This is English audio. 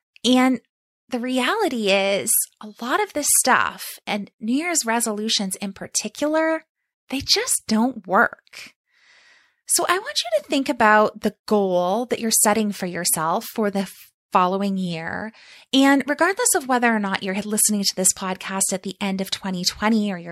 And the reality is, a lot of this stuff and New Year's resolutions in particular, they just don't work. So I want you to think about the goal that you're setting for yourself for the following year. And regardless of whether or not you're listening to this podcast at the end of 2020 or you're